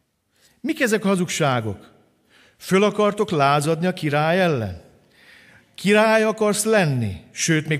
Mik ezek a hazugságok? Föl akartok lázadni a király ellen? Király akarsz lenni, sőt, még